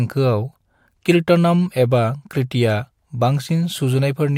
देंखोआव कीर्तनम एबा कृतिया बांसिन सुजुनायफोरनि